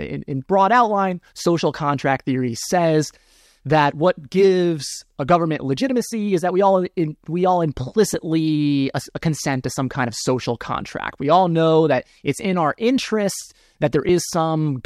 right? In, in broad outline, social contract theory says that what gives a government legitimacy is that we all in, we all implicitly a, a consent to some kind of social contract. We all know that it's in our interest that there is some